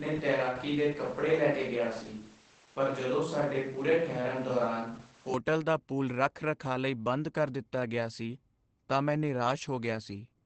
ਤੈਰਾਕੀ ਦੇ ਕੱਪੜੇ ਲੈ ਕੇ ਗਿਆ ਸੀ ਪਰ ਜਦੋਂ ਸਾਡੇ ਪੂਰੇ ਠਹਿਰਨ ਦੌਰਾਨ ਹੋਟਲ ਦਾ ਪੂਲ ਰੱਖ ਰਖਾਅ ਲਈ ਬੰਦ ਕਰ ਦਿੱਤਾ ਗਿਆ ਸੀ ਤਾਂ ਮੈਂ ਨਿਰਾਸ਼ ਹੋ ਗਿਆ ਸੀ